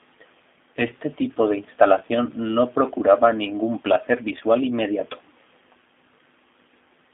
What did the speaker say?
Este tipo de instalación no procuraba ningún placer visual inmediato.